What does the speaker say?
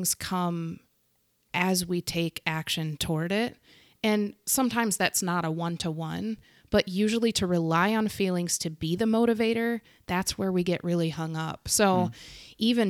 come as we take action toward it. And sometimes that's not a one to one, but usually to rely on feelings to be the motivator, that's where we get really hung up. So mm. even